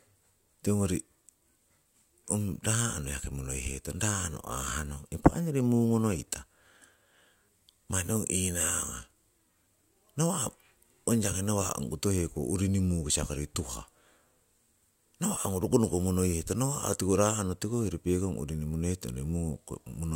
tiwongori ong raa'no yaki monoihetong, raa'no ho nong aah, impah ongyori mungonoita manni ong inangah. Nawa' ongyori ngoto heko urini mukisa koriki tuhah nawa' ogno rokonoko monoihetong. Nawa' ko tiko raa'no pekon urinigorigo monoiheton mungoko